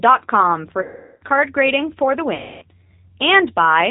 for card grading for the win. And by